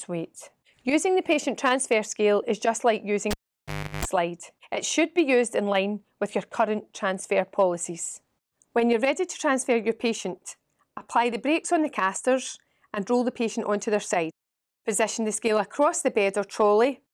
weight. Using the patient transfer scale is just like using slide. It should be used in line with your current transfer policies. When you're ready to transfer your patient, Apply the brakes on the casters and roll the patient onto their side. Position the scale across the bed or trolley,